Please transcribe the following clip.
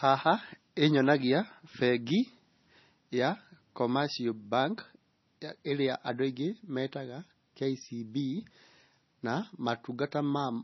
Haha ĩnyonagia bengi ya commercial bank ĩrĩa andũ aingĩ metaga KCB, na matungata